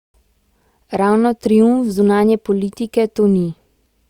Ravno triumf zunanje politike to ni.